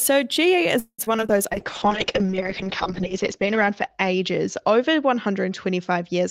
so GE is one of those iconic American companies that's been around for ages, over 125 years,